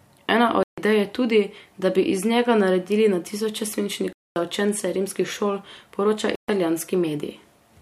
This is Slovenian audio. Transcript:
Ena od idej je tudi, da bi iz njega naredili na tisoče svinčnikov za učence rimskih šol, poroča italijanski medij.